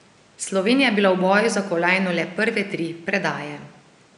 Slovenija je bila v boju za kolajno le prve tri predaje.